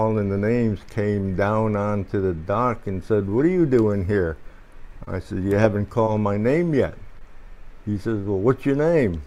calling the names came down onto the dock and said, What are you doing here? I said, You haven't called my name yet. He says, Well, what's your name?